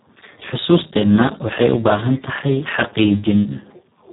Xusuusteena waxay u baahan tahay xaqiijin.